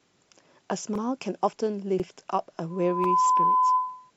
a smile can often lift up a weary spirit